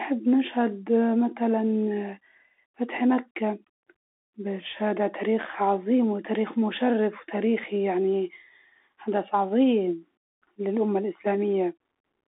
نبي نشاهد فتح مكة، حدث عظيم، وتاريخي مهم، كل شخص يتمنى يشوفه يعني، فهذا أكتر حاجة ممكن إني نبي